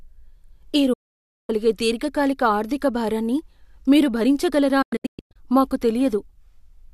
ఈ కలిగే దీర్ఘకాలిక ఆర్థిక భారాన్ని మీరు భరించగలరా అన్నది మాకు తెలియదు.